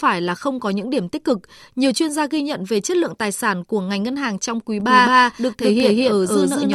phải là không có những điểm tích cực, nhiều chuyên gia ghi nhận về chất lượng tài sản của ngành ngân hàng trong quý 3 được thể hiện ở dư nợ nhóm